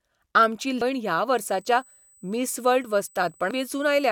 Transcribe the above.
आमची भयण ह्या वर्साच्या मिस वर्ल्ड वस्तादपणाखातीर वेंचून आयल्या!